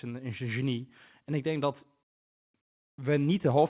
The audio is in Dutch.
een, een genie. En ik denk dat we niet de halve